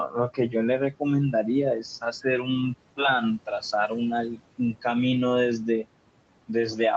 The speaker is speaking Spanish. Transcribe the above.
lo que yo le recomendaría es hacer un plan, trazar una- un camino desde, desde